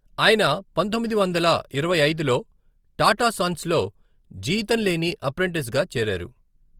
ఆయన పంతొమ్మిది వందల ఇరవై ఐదులో టాటా సన్స్లో జీతం లేని అప్రెంటిస్గా చేరారు.